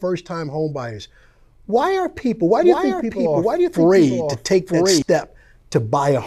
first-time homebuyers. Why are people? Why do you think people are afraid to take that step to buy a